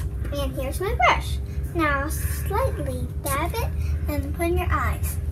here's my brush. Now slightly dab it and put in your eyes.